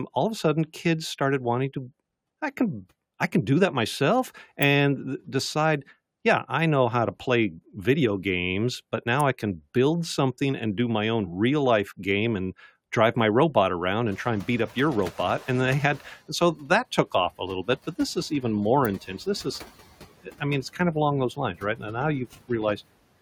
and all of a sudden, kids started wanting to. I can I can do that myself and decide yeah, I know how to play video games, but now I can build something and do my own real life game and drive my robot around and try and beat up your robot. And they had, and so that took off a little bit. But this is even more intense. This is, I mean, it's kind of along those lines, right? Now, now you've realized,